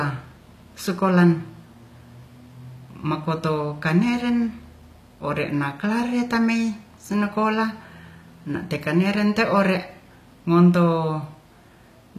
an makoto kaneren ore'na klaretamei sene'kola na'tekanerente'ore'ngonto